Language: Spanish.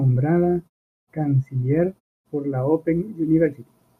nombrada Canciller por la Open University.